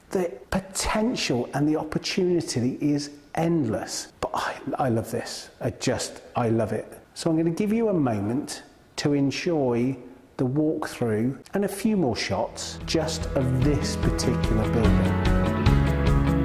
The potential and the opportunity is endless. I, I love this. I just, I love it. So I'm going to give you a moment to enjoy the walkthrough and a few more shots just of this particular building.